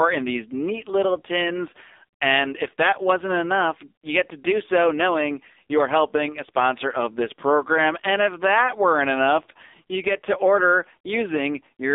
in these neat little tins. And if that wasn't enough, you get to do so knowing you are helping a sponsor of this program. And if that weren't enough, you get to order using your